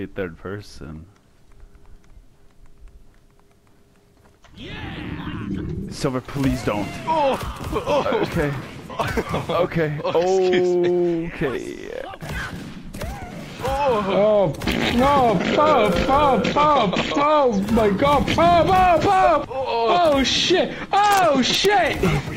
third person. Silver, please don't. Oh, oh. Okay. okay. Oh, okay. Oh, oh, pop, pop, pop, oh my god, pop, oh, pop! Oh shit, oh shit!